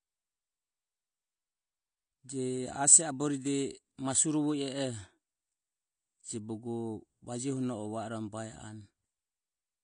Je ase aboride masurovo i ie oho je bogo vajuhu no e va oromo ba anue